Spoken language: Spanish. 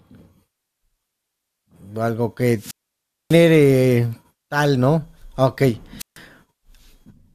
Algo que, genere tal, ¿no? Ah, ok.